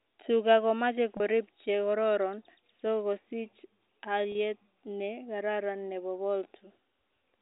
Tuga komache korik che kororon so kosich halyet ne kararan nebo porto